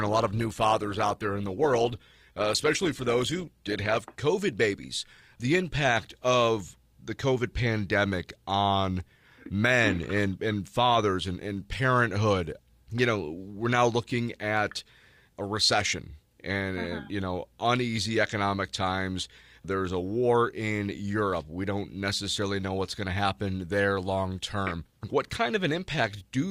and a lot of new fathers out there in the world, uh, especially for those who did have COVID babies, the impact of the COVID pandemic on men and and fathers and, and parenthood. You know, we're now looking at a recession and uh-huh. you know uneasy economic times there's a war in Europe. We don't necessarily know what's going to happen there long term. What kind of an impact do